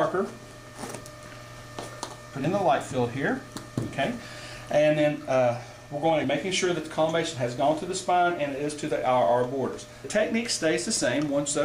marker, putting in the light field here. Okay, and then uh, we're going making sure that the collimation has gone to the spine and it is to the IR borders. technique stays the same,